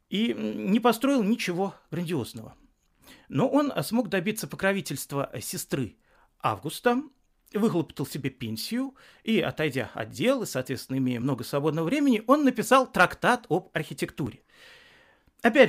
И не построил ничего грандиозного. Но он а, смог добиться покровительства э, сестры Августа, выхлопотал себе пенсию и, отойдя от дел и, соответственно, имея много свободного времени, он написал трактат об архитектуре. Опять